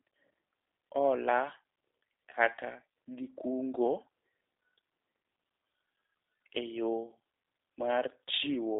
hola kata gi kungo eyo mar chiwo